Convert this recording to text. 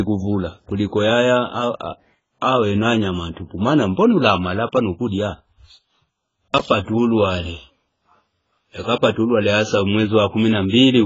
zikuvula kuliko yaya aya nyama ntupu maana ulamala pano ukulya, afuzikipata nlwale asa mwezi wa kumina mbili